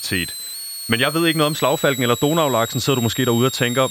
Men jeg ved ikke noget om slagfalken eller donaulaksen, sidder du måske derude og tænker,